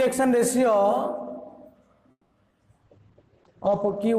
direction ratio of Q